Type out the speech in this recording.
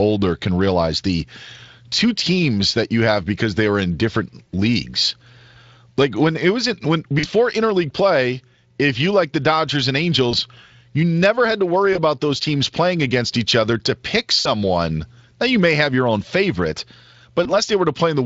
older can realize the two teams that you have because they were in different leagues. Like when it was not when before interleague play, if you like the Dodgers and Angels, you never had to worry about those teams playing against each other to pick someone. Now you may have your own favorite, but unless they were to play in the